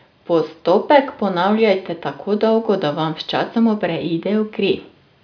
Postopek ponavljajte tako dolgo, da vam sčasoma preide v kri.